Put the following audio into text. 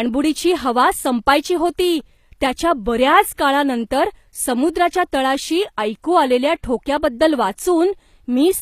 पाणबुडीची हवा संपायची होती त्याच्या बऱ्याच काळानंतर समुद्राच्या तळाशी ऐकू आलेल्या ठोक्याबद्दल वाचून मी